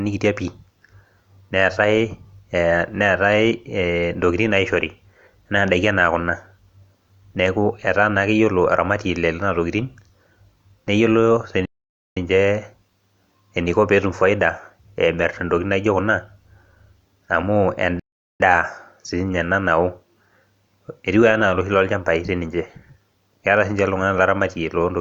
pii neetae eh neetae intokiting naishori enaa indaiki enaa kuna neku etaa naake iyiolo aramatie le nena tokiting neyiolo sininche eniko peetum faida emirr intokiting naijo kuna amu endaa siinye ena nawo etiu ake enaa iloshi lolchambai sininche keeta sinche iltung'anak oramatie lontokiting